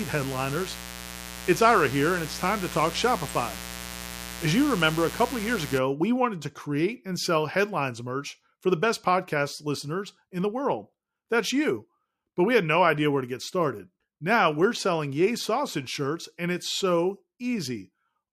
headliners. It's Ira here, and it's time to talk Shopify. As you remember, a couple years ago, we wanted to create and sell headlines merch for the best podcast listeners in the world. That's you. But we had no idea where to get started. Now we're selling Yay Sausage shirts, and it's so easy,